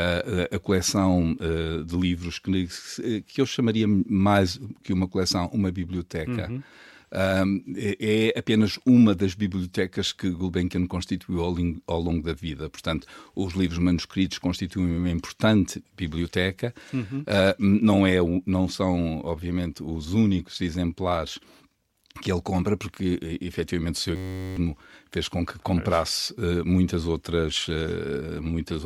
a, a coleção eh, de livros que, que eu chamaria mais que uma coleção, uma biblioteca. Uhum. Um, é, é apenas uma das bibliotecas que Gulbenkian constituiu ao, longo da vida. Portanto, os livros manuscritos constituem uma importante biblioteca. Uhum. Uh, não, é, não são, obviamente, os únicos exemplares que ele compra, porque efetivamente o seu ecletismo fez com que comprasse uh, muitas outras, uh, muitas